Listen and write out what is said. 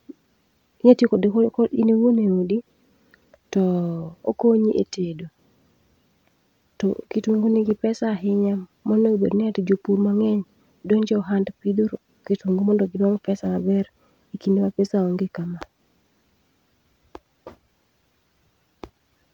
inyalo tiyo kode in iwuon eodi to mokonyi e tedo. To kitungu nigi pesa ahinya monego obed ni eti jopur mang'eny odonj e ohand pidho kitungu mondo ginuang' pesa maber ekinde ma pesa onge kama.